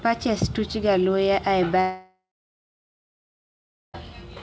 Patches tuchga luya ae